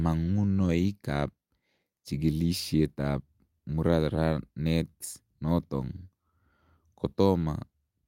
kamangunoik ap kechigilisheet ap muraranet natong kotoma